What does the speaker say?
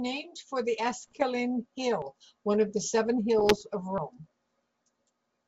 named for the Esquiline Hill, one of the Seven Hills of Rome.